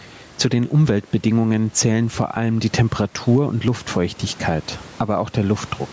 Zu den Umweltbedingungen zählen vor allem die Temperatur und Luftfeuchtigkeit, aber auch der Luftdruck.